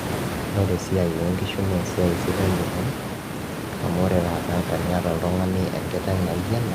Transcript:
Naa ore esiai oo nkishu naa esiai sidai oleng amu ore taata teniata oltung'ani enkiteng naijo ena,